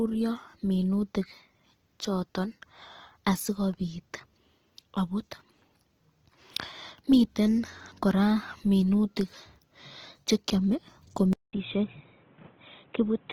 minutik choton asigobiit obuut, miten koraa minutik chekyome komesisyek, kibute